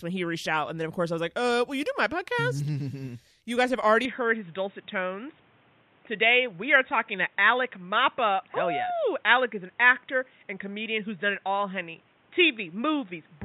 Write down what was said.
when he reached out, and then of course I was like, "Uh, will you do my podcast?" you guys have already heard his dulcet tones. Today we are talking to Alec Mapa. Hell Ooh, yes, Alec is an actor and comedian who's done it all, honey. TV, movies,